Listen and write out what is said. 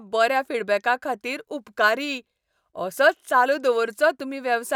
बऱ्या फीडबॅका खातीर उपकारी, असोच चालू दवरचो तुमी वेवसाय